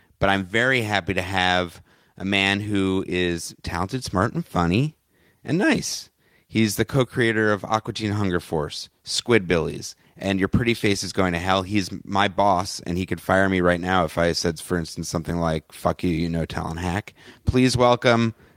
but I'm very happy to have a man who is talented, smart, and funny, and nice. He's the co-creator of Aqua Teen Hunger Force, Squidbillies, and Your Pretty Face is Going to Hell. He's my boss, and he could fire me right now if I said, for instance, something like "Fuck you, you know talent hack." Please welcome